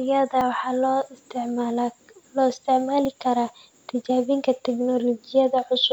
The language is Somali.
waxaa loo isticmaali karaa tijaabinta tignoolajiyada cusub